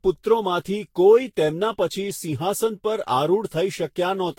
પુત્રોમાંથી કોઈ તેમના પછી સિંહાસન પર આરૂઢ થઈ શક્યાં